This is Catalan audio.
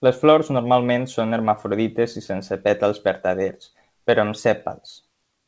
Les flors normalment són hermafrodites i sense pètals vertaders, però amb sèpals.